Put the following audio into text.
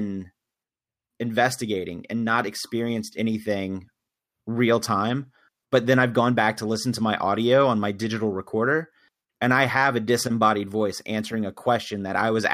been investigating and not experienced anything real time, but then I've gone back to listen to my audio on my digital recorder and I have a disembodied voice answering a question that I was